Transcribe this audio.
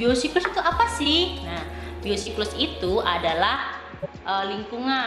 Biosiklus itu apa sih? Nah, biosiklus itu adalah e, lingkungan.